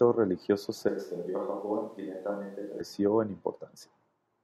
religioso se extendió a Japón y lentamente creció en importancia.